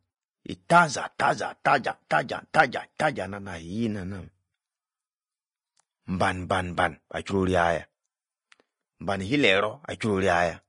ittaza-taza-taza-tah-ja. tah-ja, tah-ja tah-ja ah-meh-mah-yi eineina meh, mba-ba-ban-bah jruor-roro ah-yah, mbani-hileror, ah-jruoror ah-yah,